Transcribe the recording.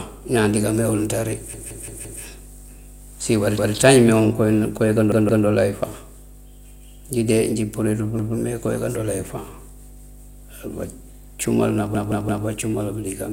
ñaan dika mee wul nţari. Nasiyën baţí ţañ mee wuŋ koowí kandoola wí fáan. Njí de njí purirëţ pëmee koowí kandoola wí fáan. Bacumal ná bacamal budi kamee